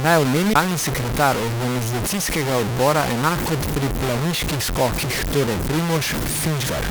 Naj omenim, generalni sekretar organizacijskega odbora enak kot pri planiških skokih, torej Primož Finžgar.